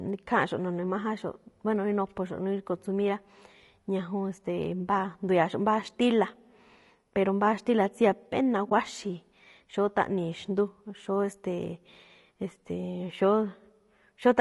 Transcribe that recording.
kháanꞌxo̱ꞌ no̱ne̱májánxo̱ꞌ, bueno rí nophoxo̱ꞌ rí cons ir rá, ñajuun e̱ste̱e̱, mbáa ndu̱ya̱a̱xo̱ꞌ mbáa xtíla̱, pero mbáa xtíla tsí apena wáxi̱i̱, xóó táꞌnii̱ xndú, xóó, e̱ste̱e̱, e̱ste̱e̱, xóó, xóó